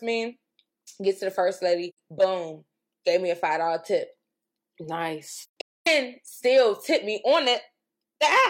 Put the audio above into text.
me. Get to the first lady, boom, gave me a five dollar tip. Nice. And still tip me on it the app.